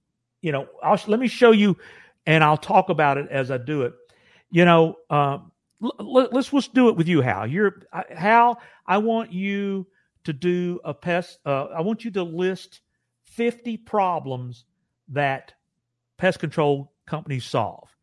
you know, I'll, let me show you, and I'll talk about it as I do it. You know, um, let, us let's do it with you, Hal. You're Hal. I want you to do a pest. Uh, I want you to list fifty problems that pest control companies solve.